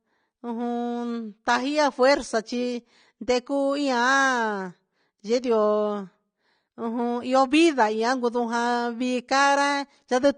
ujun tajia fuerza chi tecu ndia yedioo ujun iyo vida ihya gundu ja vii caa ra